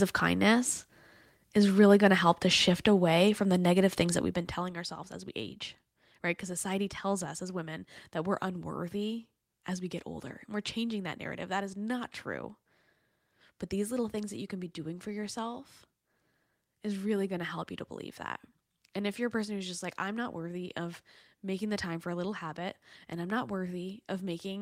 of kindness is really going to help to shift away from the negative things that we've been telling ourselves as we age, right? Because society tells us as women that we're unworthy as we get older. And we're changing that narrative. That is not true. But these little things that you can be doing for yourself is really going to help you to believe that. And if you're a person who's just like, I'm not worthy of making the time for a little habit, and I'm not worthy of making,